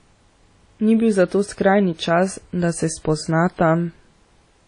Ni bil zato skrajni čas, da se spoznata?